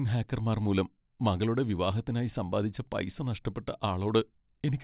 ഹാക്കർമാർ മൂലം മകളുടെ വിവാഹത്തിനായി സമ്പാദിച്ച പൈസ നഷ്ടപ്പെട്ട ആളോട് എനിക്ക്